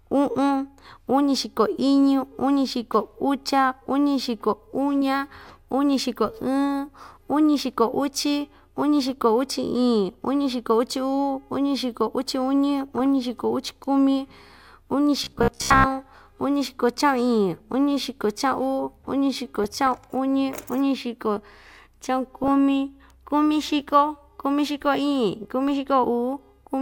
Uꞌun, uñixiko iñu, uñixiko ucha, uñixiko uña, uñixiko ɨɨn, uñixoko uchi, uñixoko uchi iin uñixiko uchi uu, uñixiko uchi uñi, unixiko uchi kumi, uñixiko chaꞌun, uñixiko chaꞌun iin, uñixiko chaꞌun uu, uñixiko chaꞌun uñi, uñixiko chaꞌun kumi, kumixiko, kumixiko iin, kumixiko uu,